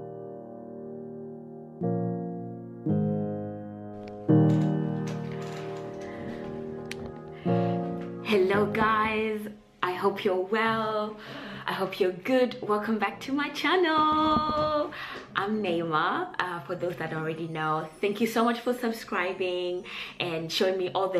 Hello guys, I hope you're well hope you're good. Welcome back to my channel. I'm Neymar. Uh, for those that already know, thank you so much for subscribing and showing me all the